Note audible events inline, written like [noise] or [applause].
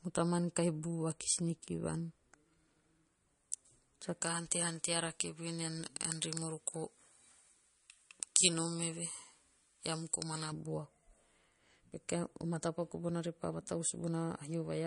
mutanan kahi buu ai ean re moroko kinom eve eam komana buaku. O kae [unintelligible] o matapaku bona repa vatavus bona hio vai